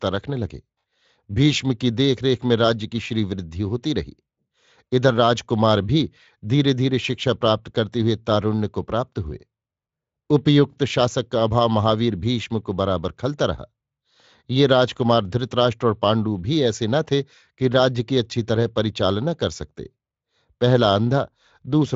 रखने लगे भीष्म की देखरेख में राज्य की श्रीवृद्धि होती रही इधर राजकुमार भी धीरे धीरे शिक्षा प्राप्त करते हुए तारुण्य को प्राप्त हुए उपयुक्त शासक का अभाव महावीर भीष्म को बराबर खलता रहा ये राजकुमार धृतराष्ट्र और पांडु भी ऐसे न थे कि राज्य की अच्छी तरह परिचालना कर सकते पहला अंधा दूसरा